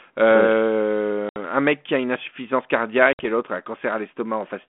euh, un mec qui a une insuffisance cardiaque et l'autre a un cancer à l'estomac en phase